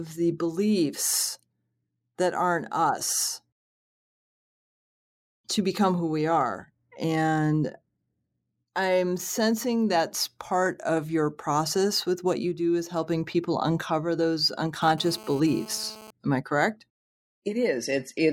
the beliefs that aren't us to become who we are. And I'm sensing that's part of your process with what you do is helping people uncover those unconscious beliefs. Am I correct? It is. It's